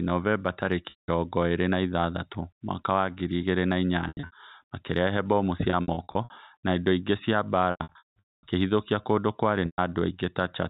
Novemba tarĩki mĩrongo ĩĩrĩ na ithathatũ mwaka wa ngiri igĩrĩ na inyanya, makĩrehe mbomu cia moko, na indo ingĩ cia mbaara, na makĩhithũkia kũndũ kwarĩ andũ aingĩ ta